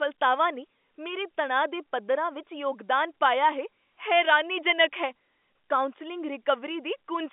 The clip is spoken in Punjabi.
ਅਸਫ਼ਲਤਾਵਾਂ ਨੇ ਮੇਰੇ ਤਣਾਅ ਦੇ ਪੱਧਰਾਂ ਵਿੱਚ ਯੋਗਦਾਨ ਪਾਇਆ ਹੈ ਹੈਰਾਨੀਜਨਕ ਹੈ। ਕਾਉਂਸਲਿੰਗ ਰਿਕਵਰੀ ਦੀ ਕੁੰਜੀ